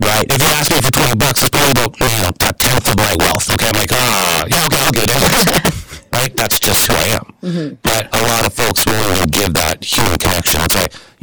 Right. If you ask me for 20 bucks, it's probably about, you know, a tenth of my wealth. Okay. I'm like, ah, yeah, okay, I'll give it anyways. right. That's just who I am. Mm-hmm. But a lot of folks won't even give that human connection. That's why,